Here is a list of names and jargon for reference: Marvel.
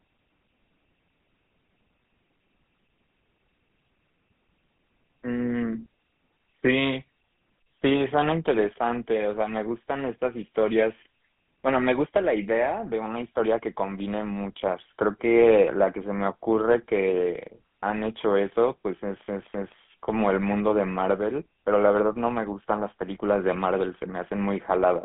mm, sí, Sí, suena interesante, o sea, me gustan estas historias. Bueno, me gusta la idea de una historia que combine muchas. Creo que la que se me ocurre que han hecho eso, pues es como el mundo de Marvel, pero la verdad no me gustan las películas de Marvel, se me hacen muy jaladas.